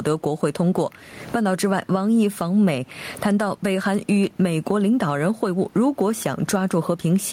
得国会通过。半岛之外，王毅访美，谈到北韩与美国领导人会晤，如果想抓住和平，现